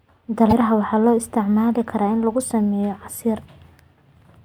miraha waxaa loo isticmaali karaa in lagu sameeyo casiir.